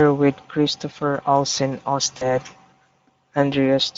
with Kristoffer Olsen Oustad, Andreas